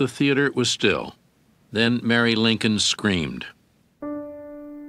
the theater was still. Then Mary Lincoln screamed.